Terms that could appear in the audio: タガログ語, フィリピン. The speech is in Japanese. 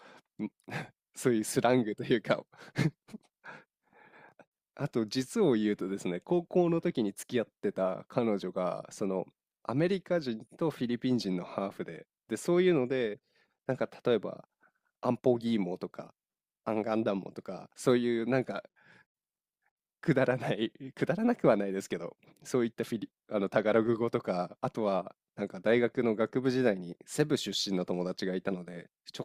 そういうスラングというかあと実を言うとですね、高校の時に付き合ってた彼女が、そのアメリカ人とフィリピン人のハーフで、で、そういうので、なんか例えば、アンポギーモとか、アンガンダモとか、そういうなんかくだらない、くだらなくはないですけど、そういったフィリ、あのタガログ語とか、あとはなんか大学の学部時代にセブ出身の友達がいたので、ちょ